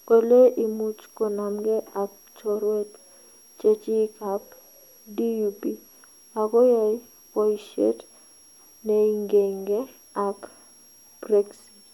kale imuche konamgee ak �chorweet� chechig ap DUP �akoyai paisiet� neingengee ak Brexit